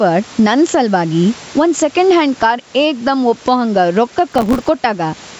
expert ನನ್‌ ಸಲ್ವಾಗಿ ಒಂದ್‌ ಸೆಕೆಂಡ್‌ಹ್ಯಾಂಡ್‌ ಕಾರ್‌ ಏಕ್ದಂ ಒಪ್ಪಹಂಗ ರೊಕ್ಕಕ್ಕ ಹುಡಕೊಟ್ಟಾಗ